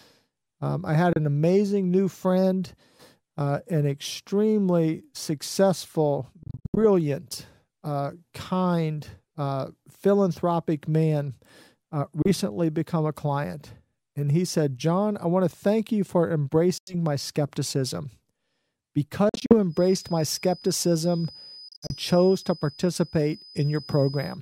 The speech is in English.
Um, I had an amazing new friend uh, an extremely successful, brilliant, uh, kind, uh, philanthropic man uh, recently become a client. And he said, John, I want to thank you for embracing my skepticism. Because you embraced my skepticism, I chose to participate in your program.